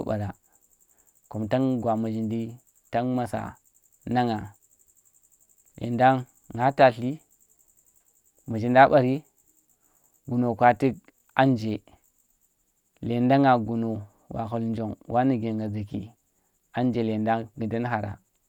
ɓara, kon tang gwa muzhindi tan masa nang ngeng lendang nga talti, muzhinda ɓari gono kwa tukh a nje lledanga guno wa khul njon wanuga nga zuki a nje ledeng gundam khara